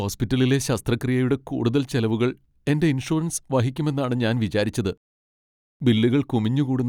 ഹോസ്പിറ്റലിലെ ശസ്ത്രക്രിയയുടെ കൂടുതൽ ചെലവുകൾ എന്റെ ഇൻഷുറൻസ് വഹിക്കുമെന്നാണ് ഞാൻ വിചാരിച്ചത് . ബില്ലുകൾ കുമിഞ്ഞുകൂടുന്നത്